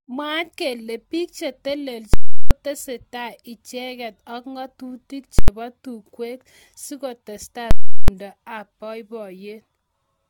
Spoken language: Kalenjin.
mwaat kele bik cheteleljin kotesetai icheket ak ngatutik chebo tungwek sikotestai tumdo ab boiboyet